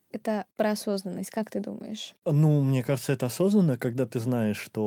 это про осознанность, как ты думаешь? Ну, мне кажется, это осознанно, когда ты знаешь, что